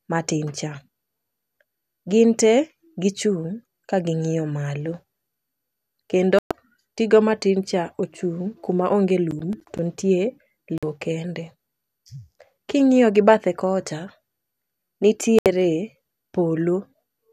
matin cha gin tee gichung' ka ging'iyo malo kendo tigo matin cha ochung' kuma onge lum to ntie loo kende. King'iyo gi bathe kocha nitiere polo